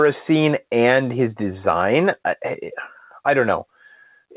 scene and his design. I, I, don't know.